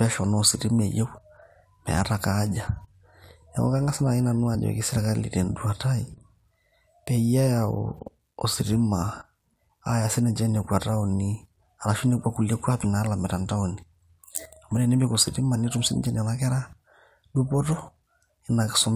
pesho naa ositima eyieu meeta ake haja. Niaku kang`as naaji nanu ajoki sirkali ten`duata ai peyie eyau ositima aaya sii ninche nekwa taoni ashu nekwa kulie kwapi naalamita ntaoni. Amu tenepik ositima netum sii ninche nena kera dupoto ina kisuma